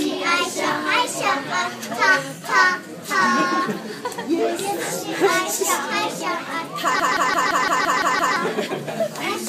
我爱小